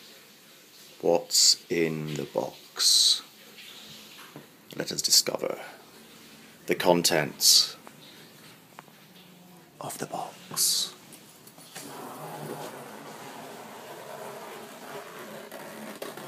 What's in the box? Let us discover the contents of the box.